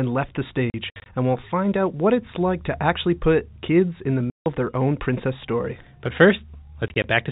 then left the stage, and we'll find out what it's like to actually put kids in the middle of their own princess story. But first, let's get back to